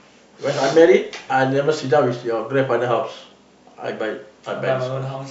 when I'm married I never sit down with your grandfather house I buy it I buy this house